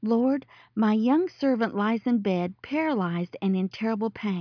Lord, my young servant lies in bed, paralyzed and in terrible pain.